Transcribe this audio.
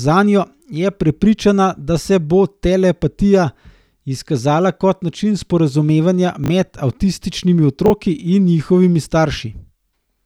zanjo, je prepričana, da se bo telepatija izkazala kot način sporazumevanja med avtističnimi otroki in njihovimi starši.